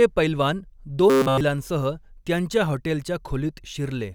पैलवान दोन महिलांसह त्यांच्या हॉटेलच्या खोलीत शिरले.